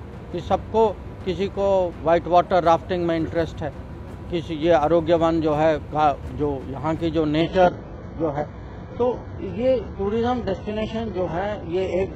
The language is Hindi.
कि सबको किसी को वाइट वाटर राफ्टिंग में इंटरेस्ट है किसी ये आरोग्यवान जो है जो यहाँ की जो नेचर जो है तो ये टूरिज़म डेस्टिनेशन जो है ये एक